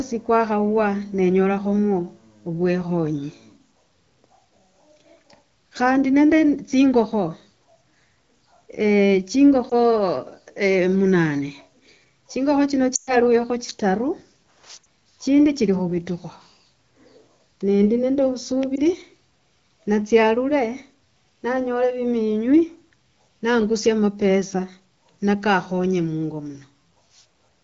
kwakhava nenyolakhomo vwikhonyi khandi nende, tsingokho. chingokho munane chendi nacho, chingokho chino chayalulakho chitaru. Chindi chili khuvitukho. Nendi nende vusuviri natsyalale na nyola viminywi nengusie mapesa nakakhonye mungo muno.